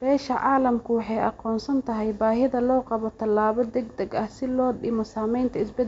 Beesha caalamku waxay aqoonsan tahay baahida loo qabo tallaabo degdeg ah si loo dhimo saamaynta